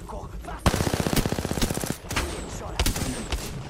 go faster. Shot at.